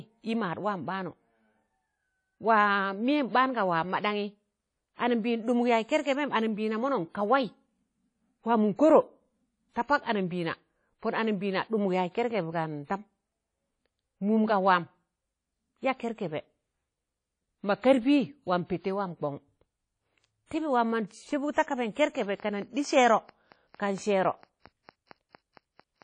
ị maad waam ɓaanụ wa mịyẹm ɓaan ga wa maɗaṇyị anambịịn ɗụmụk yaa kẹrkẹbẹn anambịịna mọnọṇ ka waị waamụn kọrọ ta pak anambịịna pọn anambịịna ɗụmụk yaaz kẹrkẹbẹ kan tam, mụụm ga waam ya kẹrkẹbẹ ma ke̱rpị waa mpẹtẹị waam kọn Tịbị waam mọn sẹbụk ta kaban kẹrkẹbẹ kana ɗị sẹẹrọ kan sẹẹrọ